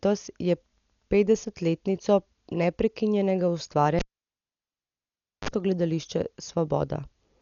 letos je petdesetletnico neprekinjenega ustvarjanja Mladinsko gledališče Svoboda.